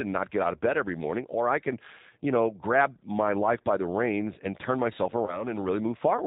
and not get out of bed every morning, or I can, you know, grab my life by the reins and turn myself around and really move forward.